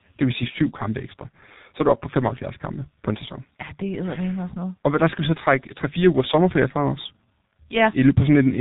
Det vil sige syv kampe ekstra. Så er du oppe på 75 kampe på en sæson. Ja, det er med også noget. Og der skal vi så trække 3-4 uger sommerferie fra os. Ja. I løbet på sådan et,